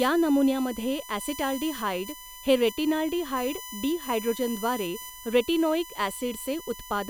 या नमुन्यामध्ये, ॲसीटाल्डिहाइड हे रेटिनालडीहाइड डिहायड्रोजनेजद्वारे रेटिनोइक ॲसिडचे उत्पादन